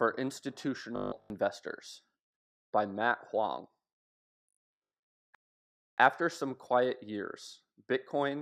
for institutional investors by Matt Huang. After some quiet years, Bitcoin